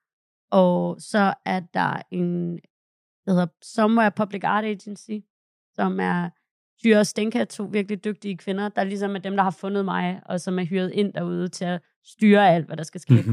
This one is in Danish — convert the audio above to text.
Og så er der en, der hedder Somewhere Public Art Agency, som er Tyre og Stenka, to virkelig dygtige kvinder, der ligesom er dem, der har fundet mig, og som er hyret ind derude til at styre alt, hvad der skal ske mm-hmm.